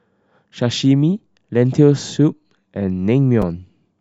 Sashimi Lentil Soup and Naengmyeon